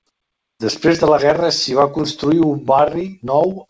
Després de la guerra s'hi va construir un barri nou